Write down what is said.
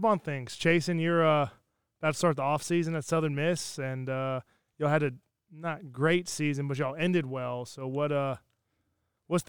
on things. Chasing, you're uh, about to start the off season at Southern Miss, and uh, y'all had a not great season, but y'all ended well. So what uh, what's